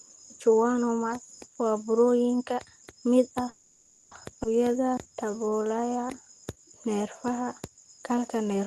Schwannomas waa burooyin ka mid ah unugyada daboolaya neerfaha (galka